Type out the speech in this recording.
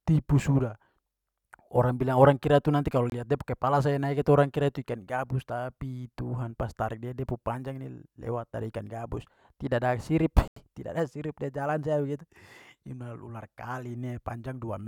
tipu suda. Orang bilang orang kira itu nanti kalau liat da pu kepala saja naik itu orang kira itu ikan gabus, tapi, tuhan, pas tarik dia dia pu panjang ni lewat dari ikan gabus. Tidak ada sirip- tidak ada sirip, da jalan saja begitu. ular kali ni e, panjang dua